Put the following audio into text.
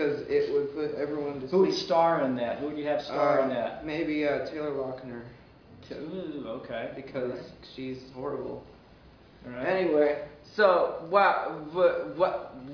it would put everyone to. Who would star in that? Who would you have star uh, in that? Maybe uh, Taylor Lautner to ooh, okay because she's horrible. Right. Anyway, so what what